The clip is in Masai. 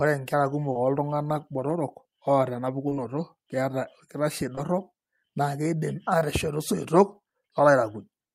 Ore inkera kumok oltung'anak botorok oata enapukunoto keeta orkitashei dorop, naa keidim ateshetu isoitok loolairakuj.